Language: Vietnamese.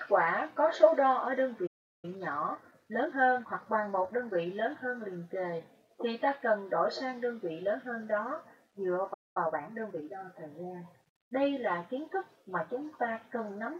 quả có số đo ở đơn vị nhỏ, lớn hơn hoặc bằng một đơn vị lớn hơn liền kề, thì ta cần đổi sang đơn vị lớn hơn đó dựa vào bảng đơn vị đo thời gian. Đây là kiến thức mà chúng ta cần nắm